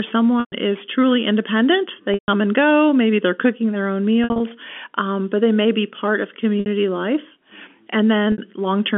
someone is truly independent. They come and go. Maybe they're cooking their own meals, um, but they may be part of community life. And then long term